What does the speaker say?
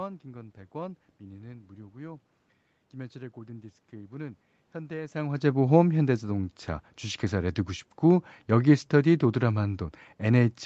긴 건 100원, 미니는 무료고요. 김현철의 골든디스크 일부는 현대해상 화재보험, 현대자동차, 주식회사 레드99, 여기스터디 도드라만돈,